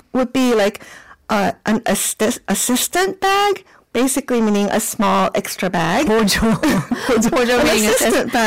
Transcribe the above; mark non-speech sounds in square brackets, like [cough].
would be like uh, an assist- assistant bag basically meaning a small extra bag. 보조. [laughs] 보조. 보조 an assistant assist-